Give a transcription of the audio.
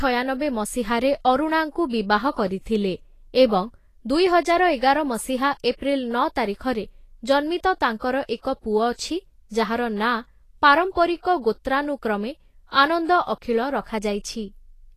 ଛୟାନବେ ମସିହାରେ ଅରୁଣାଙ୍କୁ ବିବାହ କରିଥିଲେ ଏବଂ ଦୁଇହଜାର ଏଗାର ମସିହା ଏପ୍ରିଲ୍‌ ନଅ ତାରିଖରେ ଜନ୍ମିତ ତାଙ୍କର ଏକ ପୁଅ ଅଛି, ଯାହାର ନାଁ ପାରମ୍ପରିକ ଗୋତ୍ରାନୁକ୍ରମେ ଆନନ୍ଦ ଅଖିଳ ରଖାଯାଇଛି ।